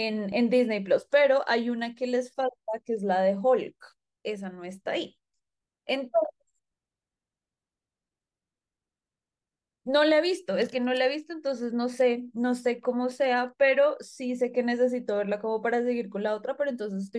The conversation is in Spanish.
en, en Disney Plus. Pero hay una que les falta, que es la de Hulk. Esa no está ahí. No la he visto, es que no la he visto, entonces no sé, no sé cómo sea, pero sí sé que necesito verla como para seguir con la otra, pero entonces estoy